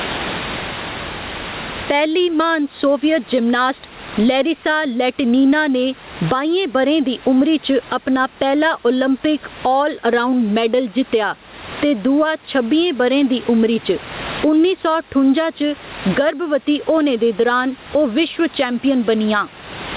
पैह्‌ली महान Soviet gymnast, Larisa Latynina ने बाइयें ब'रें दी उमरी च अपना पैह्‌‌ला ओलंपिक आल अराउंड मैडल जित्तेआ ते दूआ छब्बियें ब'रें दी उमरी च, उन्नी सौ ठुं'जा च गर्भवती होने दे दुरान ओह्‌‌ विश्व चैम्पियन बनियां।